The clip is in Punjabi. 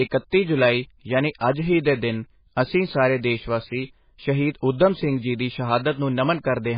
ਇਕੱਤੀ ਜੁਲਾਈ ਯਾਨੀ ਅੱਜ ਹੀ ਦੇ ਦਿਨ ਅਸੀਂ ਸਾਰੇ ਦੇਸ਼ਵਾਸੀ ਸ਼ਹੀਦ ਊਧਮ ਸਿੰਘ ਜੀ ਦੀ ਸ਼ਹਾਦਤ ਨੂੰ ਨਮਨ ਕਰਦੇ